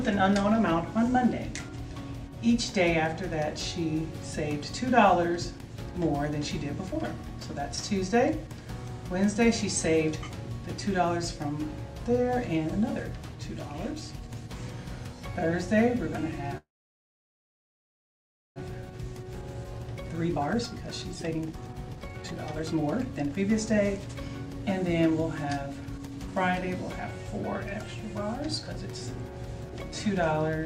with an unknown amount on Monday. Each day after that, she saved $2 more than she did before. So that's Tuesday. Wednesday, she saved the $2 from there and another $2. Thursday, we're gonna have three bars because she's saving $2 more than the previous day. And then we'll have Friday, we'll have four extra bars because it's $2, $2,